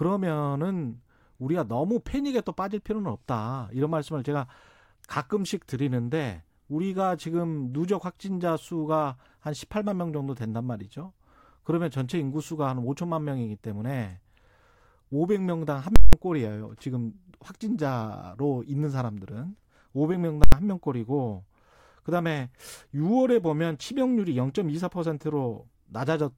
그러면은 우리가 너무 패닉에 또 빠질 필요는 없다. 이런 말씀을 제가 가끔씩 드리는데 우리가 지금 누적 확진자 수가 한 18만 명 정도 된단 말이죠. 그러면 전체 인구 수가 한 5천만 명이기 때문에 500명당 1명 꼴이에요. 지금 확진자로 있는 사람들은 500명당 1명 꼴이고 그다음에 6월에 보면 치명률이 0.24%로 낮아졌거든요.